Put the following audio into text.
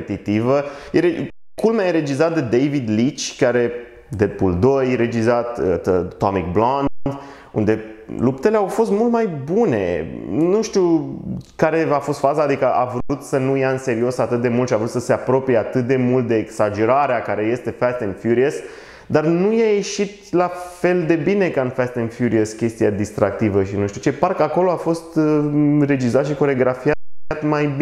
repetitivă. culmea e regizat de David Leitch, care Deadpool 2, regizat uh, Atomic Blonde, unde luptele au fost mult mai bune. Nu știu care a fost faza, adică a vrut să nu ia în serios atât de mult și a vrut să se apropie atât de mult de exagerarea care este Fast and Furious, dar nu i-a ieșit la fel de bine ca în Fast and Furious chestia distractivă și nu știu ce. Parcă acolo a fost uh, regizat și coregrafiat mai